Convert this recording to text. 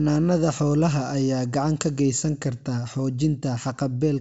Xannaanada xoolaha ayaa gacan ka geysan karta xoojinta haqab-beelka